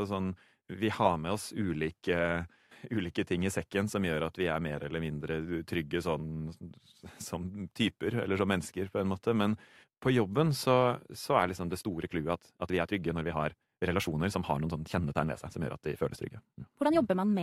sånn Vi har med oss ulike, ulike ting i sekken som gjør at vi er mer eller mindre trygge sånn som typer, eller som mennesker, på en måte. Men på jobben så, så er liksom det store clouet at, at vi er trygge når vi har relasjoner som har noen sånn kjennetegn ved seg, som gjør at de føles trygge. Hvordan jobber man med